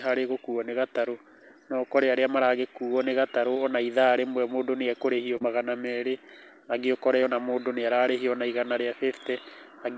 harĩ gũkuo nĩ gatarũ. No ũkore arĩa maragĩkuo nĩ gatarũ ona ithaa rĩmwe mũndũ nĩ ekũrĩhio ona magana merĩ, angĩ ũkore mũndũ nĩ ararĩhio ona igana rĩa fifty, angĩ